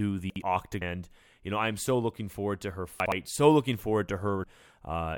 the octagon. And, you know, I'm so looking forward to her fight, so looking forward to her Uh,